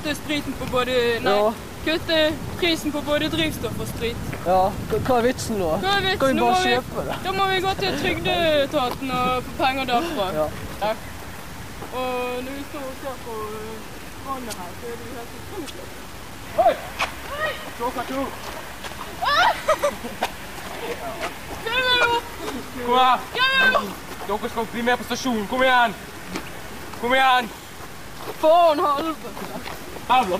kutte spriten på både Nei. Ja kutte prisen på både drivstoff og sprit. Ja, Hva er vitsen nå? Hva er vitsen? Kan vi bare kjøpe det? Da må vi gå til Trygdeetaten og få penger derfra. Ja. ja. Og når vi står og ser på eh, vannet her, så er det jo helt utrolig. Oi! Oi! Klokka to. Hva har vi gjort? Kom her. Hva har vi Dere skal bli med på stasjonen. Kom igjen! Kom igjen! Faen helvete. Jævla